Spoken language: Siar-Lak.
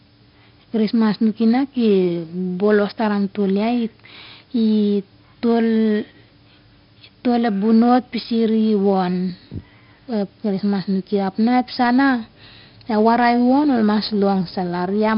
krismas nuki na ki bolos tar amtol ia itol itol ep bonot pisir iwon ep krismas nuki ap na ep sa na awarai u on ol mas long sa lar ia